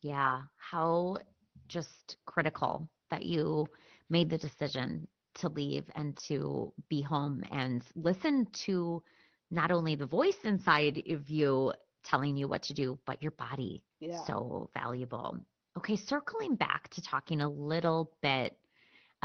yeah how just critical that you made the decision to leave and to be home and listen to not only the voice inside of you telling you what to do, but your body. Yeah. So valuable. Okay, circling back to talking a little bit